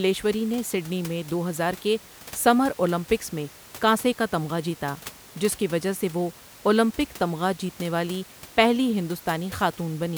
ملیشوری نے سڈنی میں دو ہزار کے سمر اولمپکس میں کانسی کا تمغہ جیتا، جس کی وجہ سے وہ اولمپک تمغہ جیتنے والی پہلی ہندوستانی خاتون بنیں۔